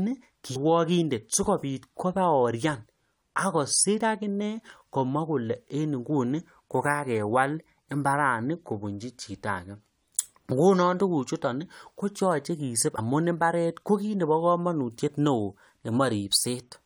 kirwokindet sikopit kobaorian akosir akine komwa kole en nguni kokewal mbarani kobunchi chito ake ngunon tuguchutoni kocheyoche kisub amun mbareti kokit nebo komonutiet neoo nemoe ribset